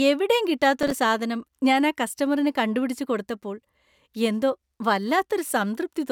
എവിടെയും കിട്ടാത്ത ഒരു സാധനം ഞാൻ ആ കസ്റ്റമറിന് കണ്ടുപിടിച്ച് കൊടുത്തപ്പോൾ എന്തോ വല്ലാത്ത ഒരു സംതൃപ്തി